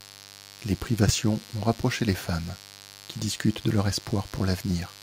Les privations ont rapproché les femmes, qui discutent de leurs espoirs pour l'avenir.